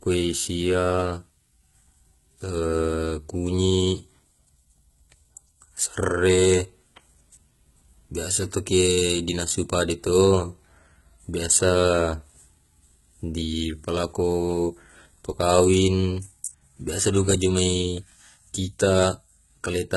sia, kunyi, serre, biasatu dipanusui pade tu biasa duka kita ko